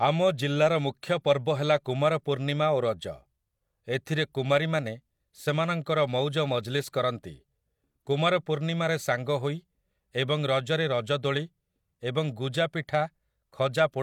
ଆମ ଜିଲ୍ଲାର ମୁଖ୍ୟ ପର୍ବ ହେଲା କୁମାର ପୂର୍ଣ୍ଣିମା ଓ ରଜ । ଏଥିରେ କୁମାରୀମାନେ ସେମାନଙ୍କର ମଉଜ ମଜଲିସ କରନ୍ତି । କୁମାରପୂର୍ଣ୍ଣିମାରେ ସାଙ୍ଗ ହୋଇ ଏବଂ ରଜରେ ରଜ ଦୋଳି ଏବଂ ଗୁଜାପିଠା ଖଜା